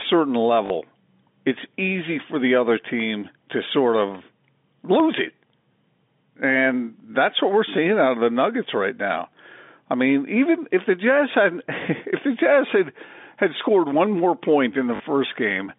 certain level, it's easy for the other team to sort of lose it. And that's what we're seeing out of the Nuggets right now. I mean, even if the Jazz had if the Jazz had, had scored one more point in the first game,